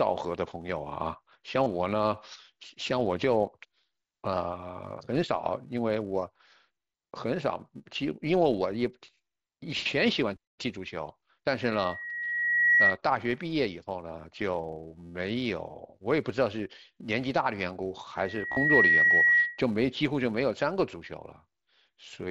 道合的朋友啊。像我呢，像我就呃很少，因为我很少踢，因为我也以前喜欢踢足球，但是呢，呃，大学毕业以后呢就没有，我也不知道是年纪大的缘故还是工作的缘故，就没几乎就没有沾过足球了。所